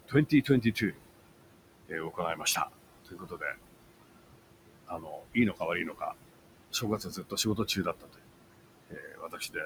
2022、え行いましたということであのいいのか悪いのか正月ずっと仕事中だったという、えー、私で